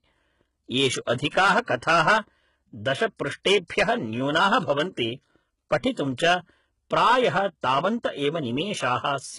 येषु अधिकाः कथाः दशपृष्ठेभ्यः न्यूनाः भवन्ति, पठितुं च प्रायः तावन्त एव निमेषाः